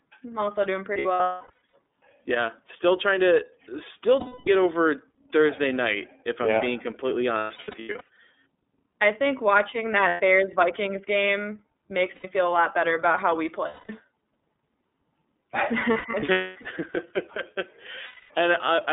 I'm also doing pretty well. Yeah, still trying to still get over Thursday night. If I'm yeah. being completely honest with you, I think watching that Bears Vikings game makes feel a lot better about how we played. yeah. and I,